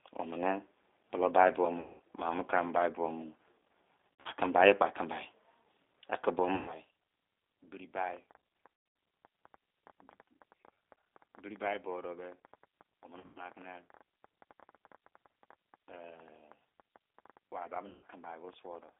omini bụlọu baị bụọ mọ maamọ kara mọ bai bụọ mọ. Aken bai ye kpọ akẹn bai. Akẹn-boom bai. Biribai. Biribai bụọ dọ bẹ omini bani akini ehn, waibo bani akẹn-bai bo sụọdẹ.